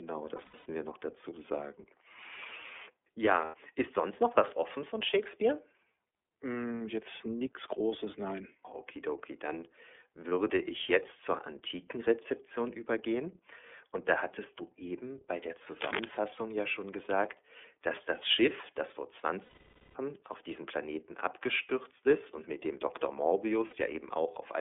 Genau, das mussten wir noch dazu sagen. Ja, ist sonst noch was offen von Shakespeare? Mm, jetzt nichts Großes, nein. Okidoki, dann würde ich jetzt zur antiken Rezeption übergehen. Und da hattest du eben bei der Zusammenfassung ja schon gesagt, dass das Schiff, das vor 20 Jahren auf diesem Planeten abgestürzt ist und mit dem Dr. Morbius ja eben auch auf